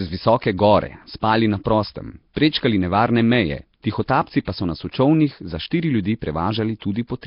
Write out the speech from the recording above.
čez visoke gore, spali na prostem, prečkali nevarne meje, tihotapci pa so nas v čolnih za štiri ljudi prevažali tudi po